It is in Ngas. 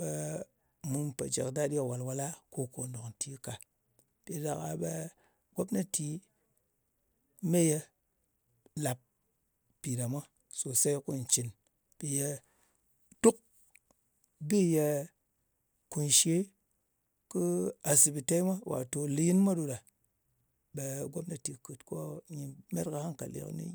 ɓe mu pò jɨ dadi kɨ wàlwala ko ndòk nti ka. Mpɨ̀ ɗa ɗak-a ɓe gomnati meye lap pi ɗa mwa sosai ko nyɨ cɨn. Mpì ye duk bi ye kùnshe kɨ asibitai mwa, wàto lɨyin mwa ɗo ɗa. in kɨ ar ɗa mwa ɓe, kɨt ko gomnati nyɨ mayar kɨ hankali kɨni